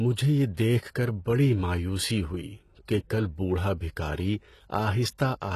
مجھے یہ دیکھ کر بڑی مایوسی ہوئی کہ کل بوڑھا بھکاری آہستہ